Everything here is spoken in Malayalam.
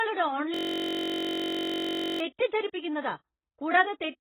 ഓൺലൈൻ തെറ്റിദ്ധരിപ്പിക്കുന്നതാ. കൂടാതെ